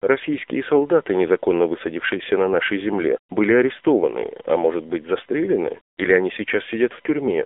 Российские солдаты, незаконно высадившиеся на нашей земле, были арестованы, а может быть застрелены? Или они сейчас сидят в тюрьме,